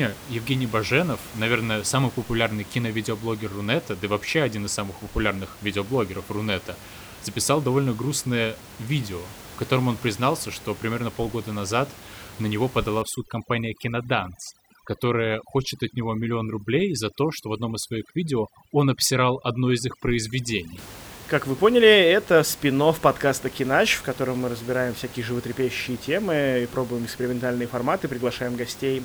Евгений Баженов, наверное, самый популярный киновидеоблогер Рунета, да и вообще один из самых популярных видеоблогеров Рунета, записал довольно грустное видео, в котором он признался, что примерно полгода назад на него подала в суд компания «Киноданс», которая хочет от него миллион рублей за то, что в одном из своих видео он обсирал одно из их произведений. Как вы поняли, это спин подкаста «Кинач», в котором мы разбираем всякие животрепещущие темы и пробуем экспериментальные форматы, приглашаем гостей